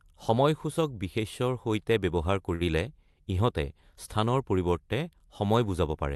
সময় সূচক বিশেষ্যৰ সৈতে ব্যৱহাৰ কৰিলে ইহঁতে স্থানৰ পৰিৱৰ্তে সময় বুজাব পাৰে।